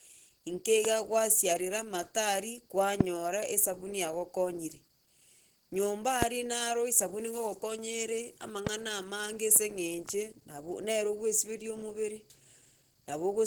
inke iga gwasiarera amato aria kwanyora esabuni yagokonyire. Nyomba aria naro esabuni ngogokonyere amang'ana amange ase eng'enche nabu nere ogoesiberia omobere, nabo